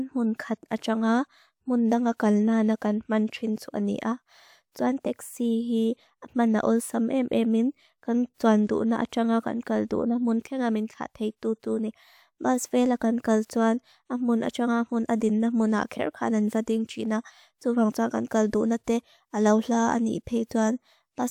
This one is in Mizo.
Mun khat achanga. Mun dangakal na na kan man trin tsoa ni a. Tsoan teksi hi apman na ol sam em emin. Kan tsoan duuna achanga kan kal duuna. Mun kenga min khat hei tutuuni. Bas vela kan kal tsoan. Amun achanga hun adina. Mun akher kanan vading tsuina. Suvang tsoa kan kal duuna te alawla ani pe tsoan. Bas